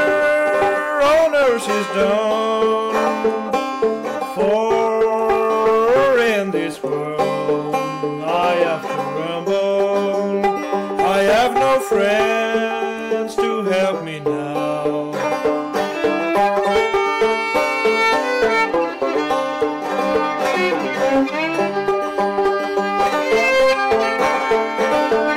here on earth is done. no friends to help me now.